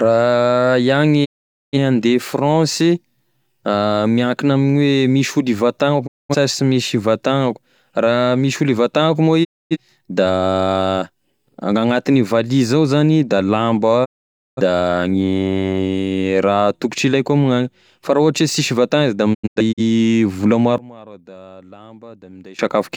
Raha iaho gne andeha Fransy, miankina amign'ny hoe misy olo hivantagnako sa sy misy olo hivantagnako, raha misy olo hivatagnako moa da gn'agnatine valizy ao zany da lamba de raha tokotry ilaiko amignagny fa raha ohatry hoe sisy hivantagnany da minday vola maromaro ah da lamba da minday sakafo